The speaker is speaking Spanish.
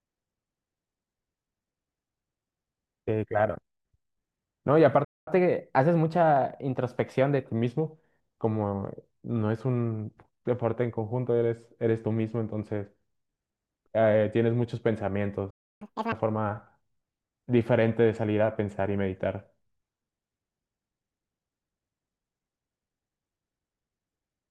Sí, claro. No, y aparte que haces mucha introspección de ti mismo, como no es un deporte en conjunto, eres, eres tú mismo, entonces eh, tienes muchos pensamientos. Es una forma diferente de salir a pensar y meditar.